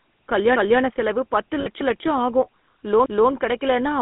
கல்யாண செலவு பத்து இலட்சம் ஆகும். லோன் கிடைக்கலேன்னா